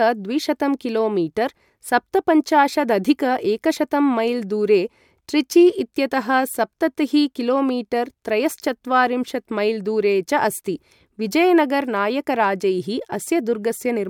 द्विशतं kilometre सप्तपञ्चाशदधिक एकशतं मैल् दूरे, ट्रिची इत्यतः सप्ततिः किलो मीटर् त्रयश्चत्वारिंशत् मैल् दूरे च अस्ति। विजयनगर् नायकराजैः अस्य दुर्गस्य